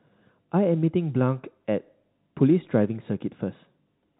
I am meeting at Police Driving Circuit first